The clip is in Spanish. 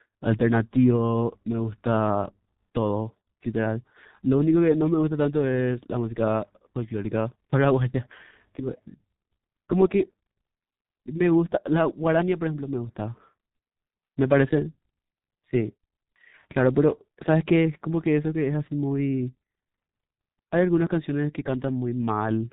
alternativo, me gusta todo, literal. Lo único que no me gusta tanto es la música folclórica paraguaya. Tipo, como que me gusta, la guarania, por ejemplo, me gusta. ¿Me parece? Sí, claro, pero ¿sabes qué? Es como que eso que es así muy... Hay algunas canciones que cantan muy mal